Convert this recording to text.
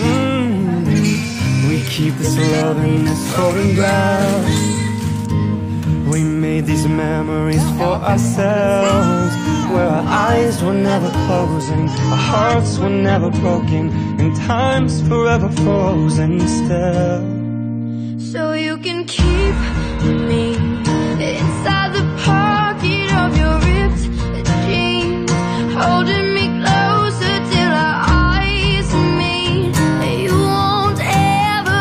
Mm. We keep this love in this foreign ground. We made these memories for ourselves, where our eyes were never closing, our hearts were never broken, and time's forever frozen still. So you can keep me inside the